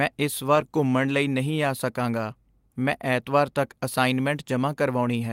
ਮੈਂ ਇਸ ਵਾਰ ਘੁੰਮਣ ਲਈ ਨਹੀਂ ਆ ਸਕਾਂਗਾ। ਮੈ ਐਤਵਾਰ ਤੱਕ ਅਸਾਈਨਮੈਂਟ ਜਮ੍ਹਾਂ ਕਰਵਾਉਣੀ